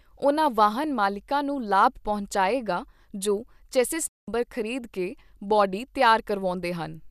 ਉਨ੍ਹਾਂ ਵਾਹਨ ਮਾਲਿਕਾਂ ਨੂੰ ਲਾਭ ਪਹੁੰਚਾਏਗਾ ਜੋ ਚੇਸਿਸ ਨੰਬਰ ਖ੍ਰੀਦ ਕੇ ਬਾਡੀ ਤਿਆਰ ਕਰਵਾਉਂਦੇ ਹਨ।